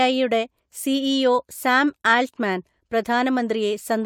CEO Sam Altman പ്രധാനമന്ത്രിയെ